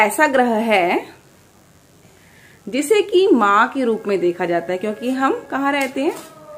ऐसा ग्रह है जिसे कि माँ के रूप में देखा जाता है क्योंकि हम कहा रहते हैं